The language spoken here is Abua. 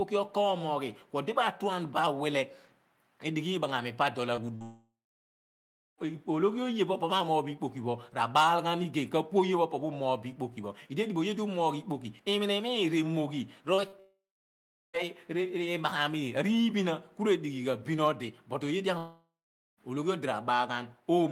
ki okoom oghi kuodi ma tuan bo awahle edighi ibaanghami pa adool a ghudum ologhi oye pho opo pho amoogh bo ikpoki pho r`abaal ghan igey ka pu ologhi o po pho umoogh bo ikpoki pho. Idiedighibo oye pho opo pho umoogh bo iokpoki pho iminimiin r`ibaaghami, ariiphina ku re dighi ghan bin odi ku oye di ologhi odi rabaal ghan omo